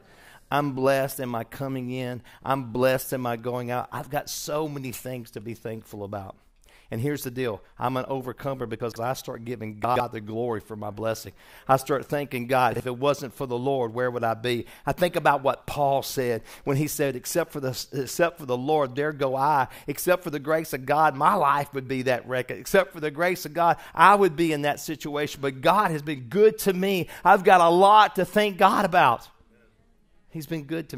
I'm blessed in my coming in. I'm blessed in my going out. I've got so many things to be thankful about. And here's the deal I'm an overcomer because I start giving God the glory for my blessing. I start thanking God, if it wasn't for the Lord, where would I be? I think about what Paul said when he said, Except for the, except for the Lord, there go I. Except for the grace of God, my life would be that wreck. Except for the grace of God, I would be in that situation. But God has been good to me. I've got a lot to thank God about. He's been good to